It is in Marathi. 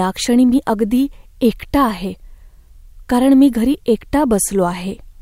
याक्षणी मी अगदी एकटा आहे कारण मी घरी एकटा बसलो आहे.